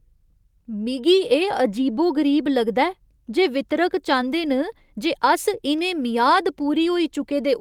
मिगी एह् अजीबो गरीब लगदा ऐ जे वितरक चांह्‌दे न जे अस इ'नें मियाद पूरी होई चुके दे